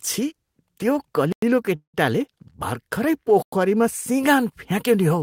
छिः! त्यो कलिलो केटाले भर्खरै पोखरीमा सिँगान फ्याँक्यो नि हौ।